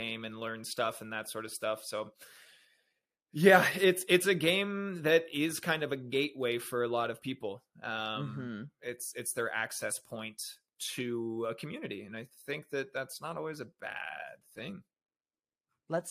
game and learn stuff and that sort of stuff. So, yeah, it's it's a game that is kind of a gateway for a lot of people. Um, mm-hmm. It's it's their access point to a community, and I think that that's not always a bad thing. Let's